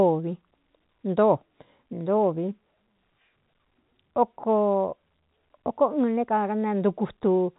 vi ntōo ntōo vi oko ɨɨn né kada knta ntukutu